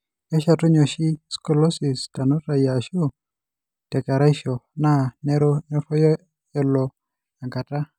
Keshetunye oshi Scoliosis tenutai ashu tekeraisho naa neruoyo elo enkata.